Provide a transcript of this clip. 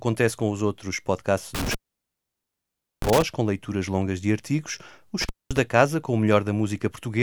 acontece com os outros podcasts com leituras longas de artigos, Os da Casa, com o melhor da música portuguesa,